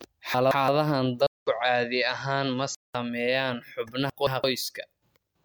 Xaaladahan, dadku caadi ahaan ma saameeyaan xubnaha qoyska.